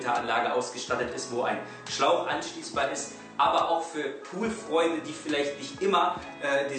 Sandfilteranlage ausgestattet ist, wo ein Schlauch anschließbar ist, aber auch für Poolfreunde, die vielleicht nicht immer äh,